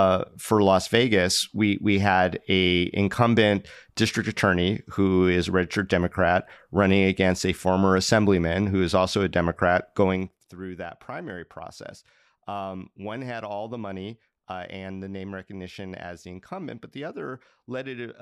for Las Vegas. We we had a incumbent district attorney who is a registered Democrat running against a former assemblyman who is also a Democrat going through that primary process. Um, one had all the money. Uh, and the name recognition as the incumbent, but the other led it,